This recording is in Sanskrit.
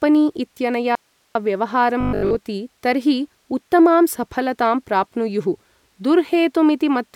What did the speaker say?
इत्यनया व्यवहारं करोति तर्हि उत्तमां सफलतां प्राप्नुयुः, दुर्हेतुमिति मत्वा